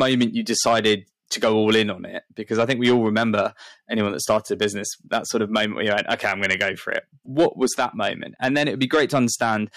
moment you decided to go all in on it? Because I think we all remember anyone that started a business that sort of moment where you went, "Okay, I'm going to go for it." What was that moment? And then it would be great to understand